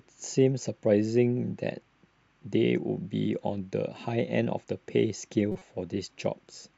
seem surprising that they would be on the high end of the pay scale for these jobs